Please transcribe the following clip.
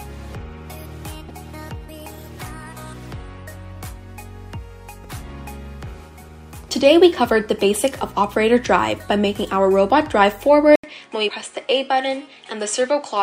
Today we covered the basic of operator drive by making our robot drive forward when we press the A button and the servo claw